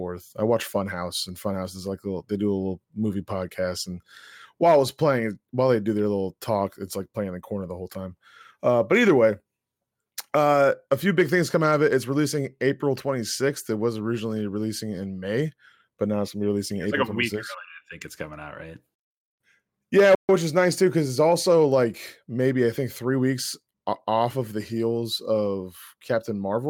forth. I watch Funhouse, and Funhouse is like a little, they do a little movie podcast. And while I was playing, while they do their little talk, it's like playing in the corner the whole time. Uh, but either way, uh, a few big things come out of it. It's releasing April 26th. It was originally releasing in May, but now it's gonna be releasing it's April like 26th. Week, I think it's coming out right. Yeah, which is nice too, because it's also like maybe I think three weeks off of the heels of Captain Marvel,